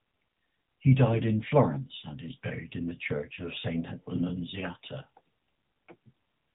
He died in Florence, and is buried in the church of Saint Annunziata.